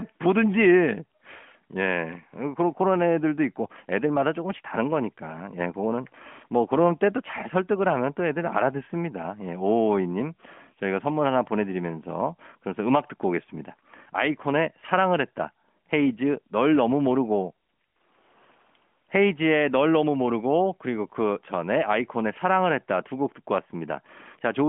보든지. 예. 그런, 그런 애들도 있고 애들마다 조금씩 다른 거니까. 예. 그거는 뭐 그런 때도 잘 설득을 하면 또 애들 알아듣습니다. 예. 오오이님 저희가 선물 하나 보내드리면서 그래서 음악 듣고 오겠습니다. 아이콘의 사랑을 했다. 헤이즈 널 너무 모르고 헤이지의 널 너무 모르고 그리고 그 전에 아이콘의 사랑을 했다 두 곡 듣고 왔습니다. 자